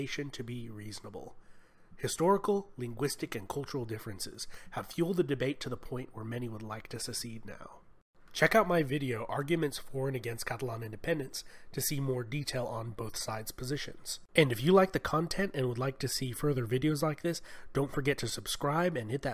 to be reasonable. Historical, linguistic, and cultural differences have fueled the debate to the point where many would like to secede now. Check out my video, Arguments for and Against Catalan Independence, to see more detail on both sides' positions. And if you like the content and would like to see further videos like this, don't forget to subscribe and hit that